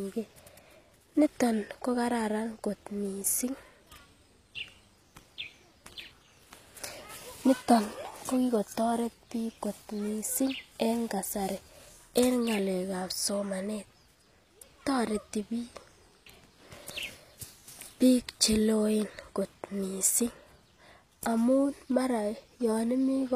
niton ko karararan kot mising, niton ko kigotoret biik koot mising en kasari en ngaleek ab somaneet, toreti biik cheloen kot mising amuun maraan yoon imii